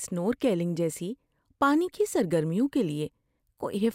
snorkelling جیسی پانی کی سرگرمیوں کے لیے کوئی